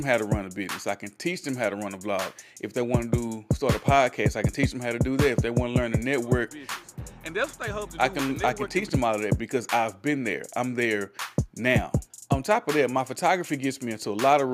how to run a business. I can teach them how to run a vlog. If they want to do start a podcast, I can teach them how to do that. If they want to learn to network, and that's what they hope to do. I can I can teach them all of that because I've been there. I'm there now. On top of that, my photography gets me into a lot of